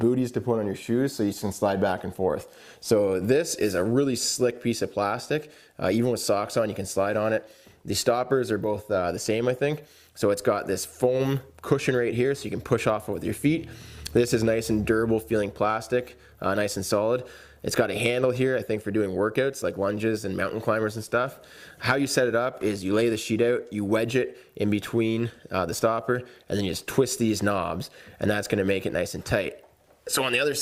booties to put on your shoes so you can slide back and forth. So this is a really slick piece of plastic. Uh, even with socks on, you can slide on it. The stoppers are both uh, the same, I think. So it's got this foam cushion right here so you can push off with your feet. This is nice and durable feeling plastic, uh, nice and solid. It's got a handle here, I think, for doing workouts like lunges and mountain climbers and stuff. How you set it up is you lay the sheet out, you wedge it in between uh, the stopper, and then you just twist these knobs, and that's gonna make it nice and tight. So on the other